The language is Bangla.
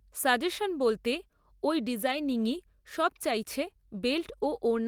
সাজেশন বলতে ওই ডিজাইনিংই সব চাইছে বেল্ট ও ওড়না